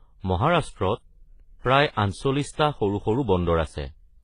মহাৰাষ্ট্ৰত প্ৰায় ৪৮ টা সৰু সৰু বন্দৰ আছে।